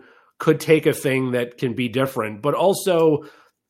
could take a thing that can be different, but also